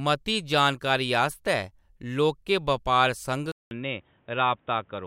मती जानकारी आस्तै लौह्‌‌के बपार संघ कन्नै राबता करो।